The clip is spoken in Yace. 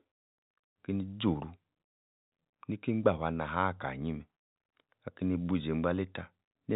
geni zoru, niki-ingbafueh alei-ah kanyi meh. akei-ni-bu zei-gba alei-tah,